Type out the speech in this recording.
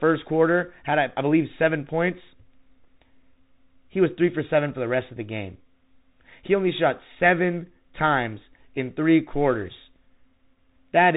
first quarter, had, I believe, seven points he was three for seven for the rest of the game. He only shot seven times in three quarters. That